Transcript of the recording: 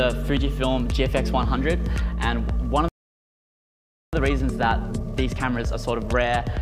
a Fujifilm GFX 100 and one of the reasons that these cameras are sort of rare